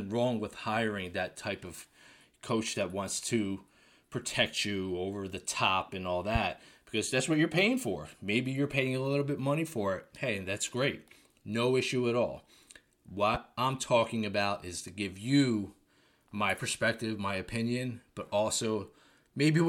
wrong with hiring that type of coach that wants to protect you over the top and all that because that's what you're paying for. Maybe you're paying a little bit money for it. Hey, that's great. No issue at all. What I'm talking about is to give you my perspective, my opinion, but also maybe what